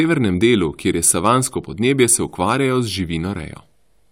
severnem delu, kjer je savansko podnebje, se ukvarjajo z živinorejo.